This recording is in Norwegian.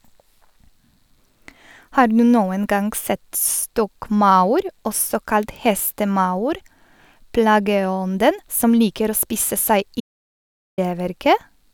Har du noen gang sett stokkmaur, også kalt hestemaur, plageånden som liker å spise seg treverket?